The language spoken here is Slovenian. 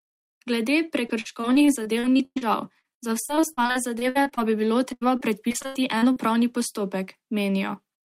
Glede prekrškovnih zadev ni težav, za vse ostale zadeve pa bi bilo treba predpisati en upravni postopek, menijo.